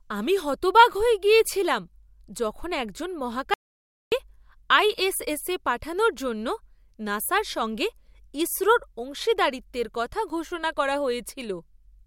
আমি হতবাক হয়ে গিয়েছিলাম যখন একজন মহাকাশচারীকে আইএসএস এ পাঠানোর জন্য নাসার সঙ্গে ইসরোর অংশীদারিত্বের কথা ঘোষণা করা হয়েছিল!